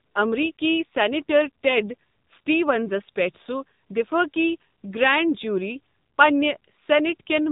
امریكی senator Ted سٹیونزَس پٮ۪ٹھ سہ وفٲقی گرینڈ جیوری پنِنہِ سینیٹ کین